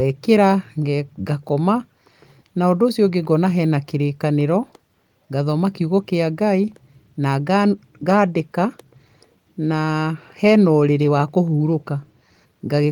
ngekĩra, ngakoma, na ũndũ ũcio ũngĩ ngona he na Kĩrĩkanĩro, ngathoma kiugo kĩa Ngai, na ngaandĩka, na he na ũrĩrĩ wa kũhurũka,